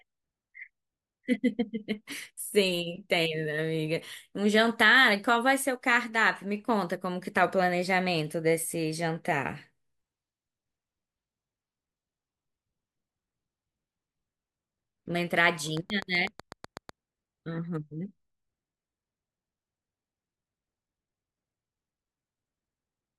Sim, entendo, amiga. Um jantar? e Qual vai ser o cardápio? Me conta como que tá o planejamento desse jantar. Uma entradinha, né? Uhum.